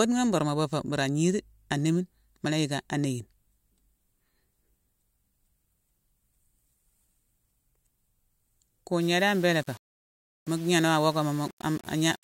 beutna beuru mo beufo, beura agniti, anémine, mola yick a anéyine. Kugna dan mbélé fé. Mu gnéno awockama,